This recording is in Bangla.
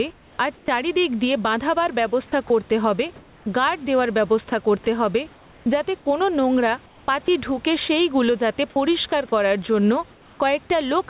আর চারদিক দিয়ে বাঁধাবার ব্যবস্থা করতে হবে গার্ড দেয়ার ব্যবস্থা করতে হবে যাতে কোন নোংরা পাতি ঢুকে সেইগুলো যাতে পরিষ্কার করার জন্যে কয়েকটা লোক